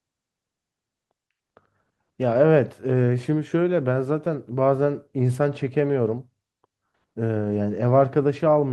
Ya evet e, şimdi şöyle ben zaten bazen insan çekemiyorum. E, yani ev arkadaşı almıyorum